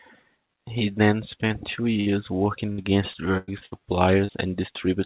He then spent two years working against drugs suppliers and distributors